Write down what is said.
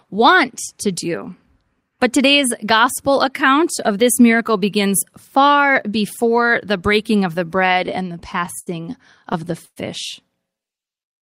want to do. But today's gospel account of this miracle begins far before the breaking of the bread and the passing of the fish.